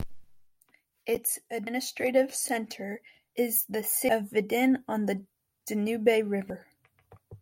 Its administrative centre is the city of Vidin on the Danube river.